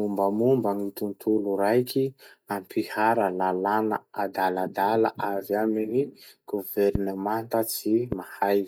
mombamomba gny tontolo raiky ampihara lalàna adaladala avy amin'ny governemanta tsy mahay.